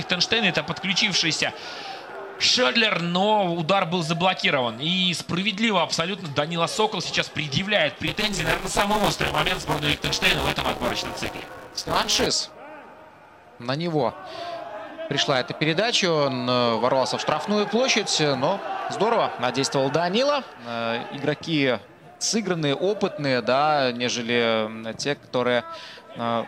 Лихтенштейна. Это подключившийся Шедлер, но удар был заблокирован. И справедливо абсолютно Данила Сокол сейчас предъявляет претензии. Наверное, самый острый момент сборной Лихтенштейна в этом отборочном цикле. Сливаншис. На него пришла эта передача. Он э, ворвался в штрафную площадь, э, но здорово надействовал Данила. Э, игроки сыгранные, опытные, да, нежели те, которые